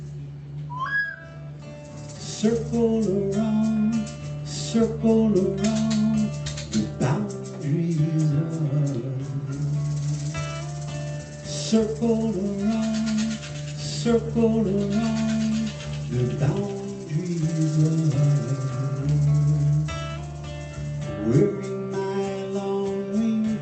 Circle around, circle around the boundaries of Circle around, circle around the boundaries of Wearing my long wing